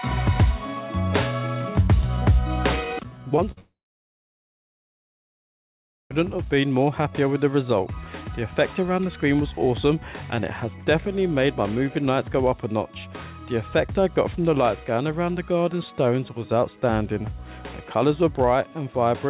Once couldn't have been more happier with the result. The effect around the screen was awesome and it has definitely made my moving nights go up a notch. The effect I got from the lights going around the garden stones was outstanding. The colours were bright and vibrant